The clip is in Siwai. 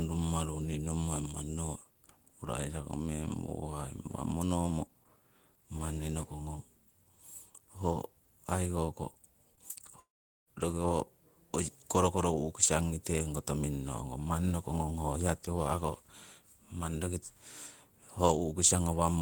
rumaru nii nommai manni ho kuraisako meng puhah impa monomo manni noko ngong ho aii hoko roki ho korokoro u'kisang ngiteng koto minnongong manni nokongong ho hiya tiwa'ko manni roki ho u'kisa ngawamo